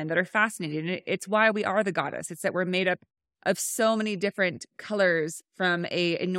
that are fascinating. It's why we are the goddess. It's that we're made up of so many different colors from a